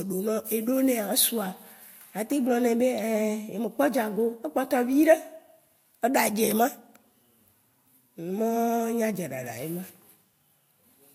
ɖo nɔ, eɖonɛ esũa, ateŋ gblɔnè bé ɛ ye me kpɔ dzago. e kpɔtɔ viɖé. E ɖadze ema. Numawo yé nyi adzéɖaɖa ema.